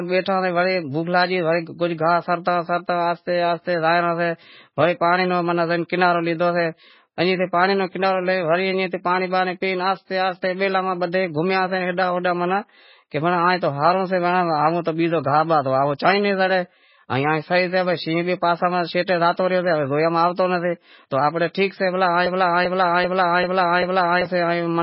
بیٹھا سے وڑی بوکھ لاگی تو کجھ گاہ سرتاں سرتاں آہستے آہستے زائے رہیاسیں وڑی پانڑی رو زائے کنارو لیدہو سے۔ ائیں تھے پانڑی رو کنارو لے وڑی ایئں تھے پانڑی بانڑی پی آہستے آہستے بیلاں ماہ بدہے گھومیا سے ہیڈاں ہوڈاں من کہ آئیں تو ہاروں سے آویں تو بیزو گاہ باہ تو چائیں ناں زڑے ائیں شینہں بھی شیٹے ماں زاتو رہیو سے زویا ماہ آوتو نا سے تو آنپڑے ٹھیک سے کہ آئیں سے